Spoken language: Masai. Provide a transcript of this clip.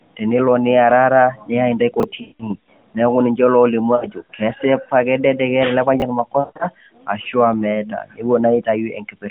tenelo niarara neyai intai kotini. Neeku ninje lolimu ajo kesipa kedede keeta ele payian makosa ashu a meeta, nepuo naa aitayu enkipirta